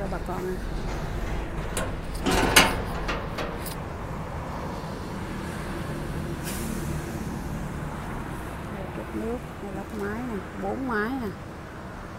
cho bà con nước lắp máy nè bốn máy nè